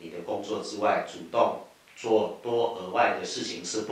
你的工作之外，主动。做多额外的事情是不